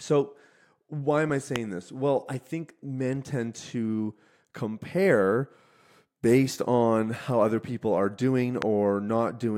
So why am I saying this? Well, I think men tend to compare based on how other people are doing or not